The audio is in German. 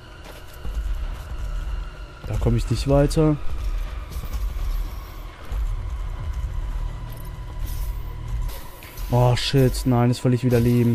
Da komme ich nicht weiter. shit. Nein, jetzt verliere ich wieder Leben.